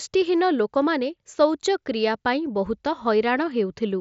ଦୃଷ୍ଟିହୀନ ଲୋକମାନେ ଶୌଚକ୍ରିୟା ପାଇଁ ବହୁତ ହଇରାଣ ହେଉଥିଲୁ ।